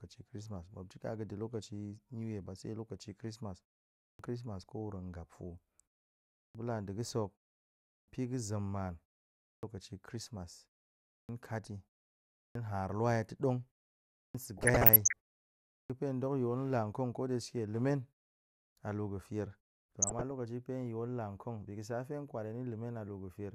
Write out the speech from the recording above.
lokaci chrismas muop shika ga̱ de lokaci new year ba se lokaci chrismas chrismas kowuro tong gap fu, sobila nde ga̱ sek pi ga̱ zem alokaci chrismas, de kat ti haar lua yi dong, de se gaya, ga̱pe hen dong yol kong ko da sheke lu men a lu ga̱fer to ama lokaci ga̱fe hen yol la kong bi ga̱ sa hen kwal hen ni lu men a lu ga̱fer